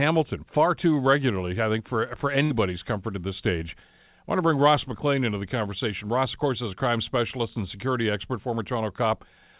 Hamilton far too regularly, I think, for, for anybody's comfort at this stage. I want to bring Ross McLean into the conversation. Ross, of course, is a crime specialist and security expert, former Toronto cop.